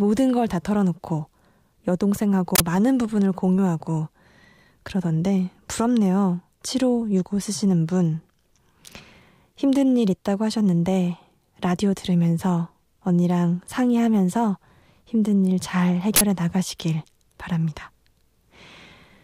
모든 걸 다 털어놓고 여동생하고 많은 부분을 공유하고 그러던데 부럽네요. 7565 쓰시는 분. 힘든 일 있다고 하셨는데 라디오 들으면서 언니랑 상의하면서 힘든 일 잘 해결해 나가시길 바랍니다.